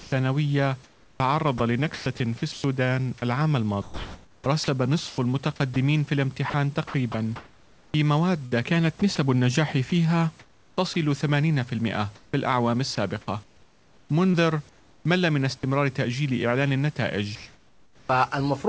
الثانويه تعرض لنكسه في السودان العام الماضي رسب نصف المتقدمين في الامتحان تقريبا في مواد كانت نسب النجاح فيها تصل 80% في الأعوام السابقة. منذر مل من استمرار تأجيل إعلان النتائج، فالمفروض